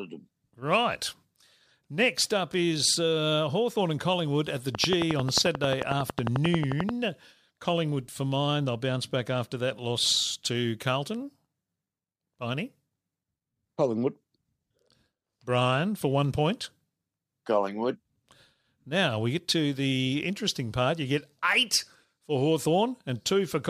them. Right. Next up is uh, Hawthorn and Collingwood at the G on Saturday afternoon. Collingwood for mine. They'll bounce back after that loss to Carlton. Barney? Collingwood. Brian for one point. Collingwood. Now we get to the interesting part. You get eight for Hawthorn and two for